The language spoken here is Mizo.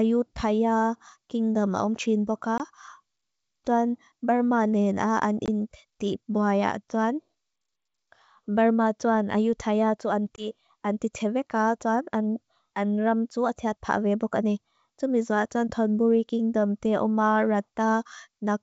Ayutthaya Kingdom om China boka. Tuan Burma nena an inti buaya tuan. Burma tuan Ayutthaya tu an ti, an ti teveka tuan, an ram tu atiat pave boka ane. Tumizua tuan Thonburi Kingdom te, Omar Ratta,